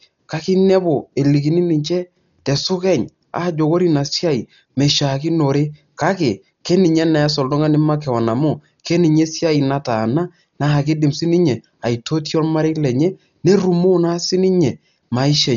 . Kake keninye nee eas oltungani makewon amu Ina siai nataana naa kidim sininye aitotio ormarei lenye ,nerumoo naa sininye maisha